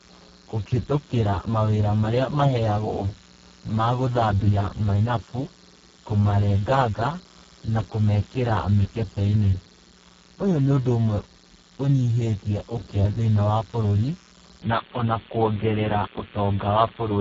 gũkĩthokĩra mawĩra marĩa maheyagwo maa gũthambia mainabu, kũmarenganga na kũmekĩra mĩkebe-inĩ, ũyũ nĩ ũndũ ũmwe ũnyihĩtie ũkĩa thĩiniĩ wa bũrũri, na ona kwongerera ũtonga wa bũrũri.